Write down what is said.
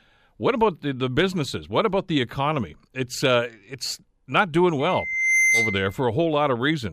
what about the, the businesses? What about the economy? It's uh, it's not doing well over there for a whole lot of reasons.